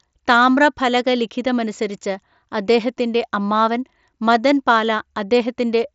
താമ്രഫലകലിഖിതമനുസരിച്ച് അദ്ദേഹത്തിന്‍റെ അമ്മാവൻ മദൻപാല അദ്ദേഹത്തിന്‍റെ